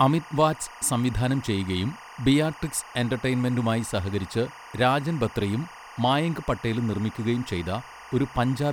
അമിത് വാറ്റ്സ് സംവിധാനം ചെയ്യുകയും ബിയാട്രിക്സ് എന്റർടൈൻമെന്റുമായി സഹകരിച്ച് രാജൻ ബത്രയും മായങ്ക് പട്ടേലും നിർമ്മിക്കുകയും ചെയ്ത ഒരു പഞ്ചാബി